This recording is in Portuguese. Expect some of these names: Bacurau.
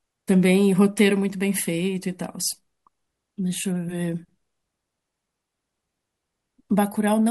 Também roteiro muito bem feito e tal. Deixa eu ver. Bacurau não